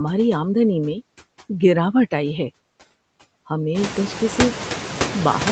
ہماری آمدنی میں گراوٹ آئی ہے! ہمیں اس دھچکے سے باہر